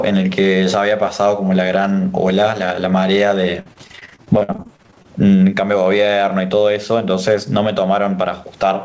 en el que ya había pasado como la gran ola, la, la marea de Bueno, mm, cambio de gobierno y todo eso, entonces no me tomaron para ajustar